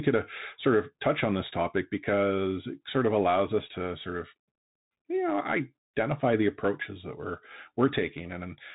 could uh, sort of touch on this topic because it sort of allows us to sort of you know identify the approaches that we're we're taking and, and